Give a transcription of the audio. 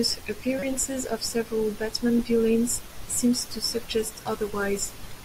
appearances of several Batman villains seems to suggest otherwise.